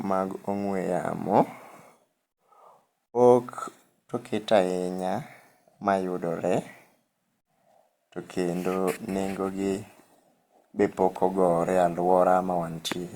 mag ong'we yamo pok oket ahinya mayudore to kendo nengogi be pok ogore e aluora ma wan tiere